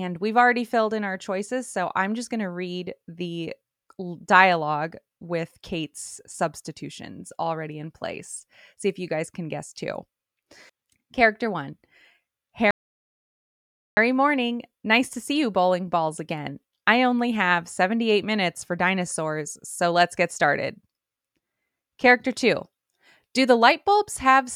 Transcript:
and we've already filled in our choices. So I'm just going to read the dialogue with Kate's substitutions already in place. See if you guys can guess too. Character one Harry Morning, nice to see you bowling balls again. I only have 78 minutes for dinosaurs, so let's get started. Character two Do the light bulbs have